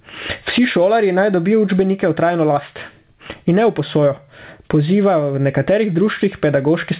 Vsi šolarji naj dobijo učbenike v trajno last, in ne v izposojo, pozivajo v nekaterih društvih pedagoške